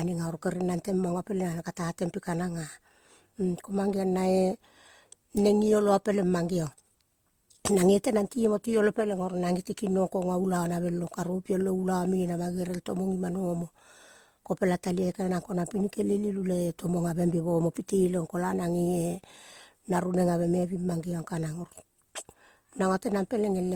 kaneng ah oro kere nang teng mango peleng ah. Kata tempe ka-nang ah-m ko-mangeong na-e neng giolo-o peleng mang geong nange tenang timo tiolo peleng oro nange ti kinon kongo ulo navel long, kopela talioi kel nang ko-nang pinikelel ilu le tomong ave be bomo piteleong, kolo nang ge-eh na roneng ave me bing mang geong kanang nango tenang peleng el